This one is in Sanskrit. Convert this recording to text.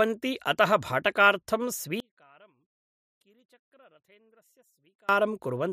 भवन्ति अतः भाटकार्थं स्वीकारं किरिचक्ररथेन्द्रस्य स्वीकारं कुर्वन्तु